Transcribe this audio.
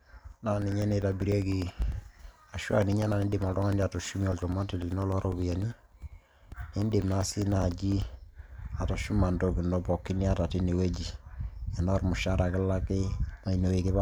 naa ninye naa eitobirieki ahua ninye naa indim oltung'ani atushumie olchumati lino loo ropiyiani indim naa sii naaji atushuma ntoki ino pookon niata teine wueji enaa ormushahara kilaki naa inewueji